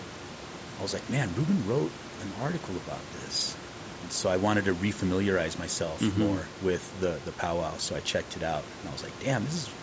I was like, man, Ruben wrote an article about this, and so I wanted to refamiliarize myself mm-hmm. more with the, the powwow. So I checked it out and I was like, damn, this is,